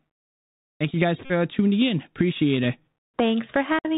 thank you guys for tuning in. Appreciate it. Thanks for having